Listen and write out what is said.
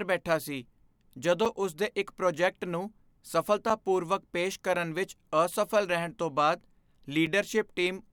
ਬੈਠਾ ਸੀ ਜਦੋਂ ਉਸ ਦੇ ਇੱਕ ਪ੍ਰੋਜੈਕਟ ਨੂੰ ਸਫ਼ਲਤਾਪੂਰਵਕ ਪੇਸ਼ ਕਰਨ ਵਿੱਚ ਅਸਫ਼ਲ ਰਹਿਣ ਤੋਂ ਬਾਅਦ ਲੀਡਰਸ਼ਿਪ ਟੀਮ